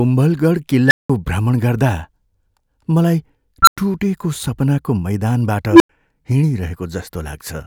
कुम्भलगढ किल्लाको भ्रमण गर्दा मलाई टुटेको सपनाको मैदानबाट हिँडिरहेको जस्तो लाग्छ।